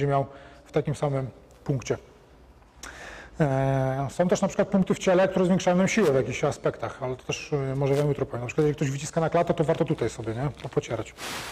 miał w takim samym punkcie. E, są też na przykład punkty w ciele, które zwiększają nam siłę w jakichś aspektach, ale to też e, może wiemy jutro powiem. Na przykład jak ktoś wyciska na klatę, to warto tutaj sobie nie? pocierać.